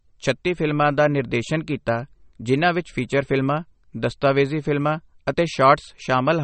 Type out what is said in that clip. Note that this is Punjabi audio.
ਛੱਤੀ ਫ਼ਿਲਮਾਂ ਦਾ ਨਿਰਦੇਸ਼ਨ ਕੀਤਾ, ਜਿਨ੍ਹਾਂ ਵਿੱਚ ਫੀਚਰ ਫ਼ਿਲਮਾਂ, ਦਸਤਾਵੇਜ਼ੀ ਫ਼ਿਲਮਾਂ ਅਤੇ ਸ਼ਾਰਟਸ ਸ਼ਾਮਲ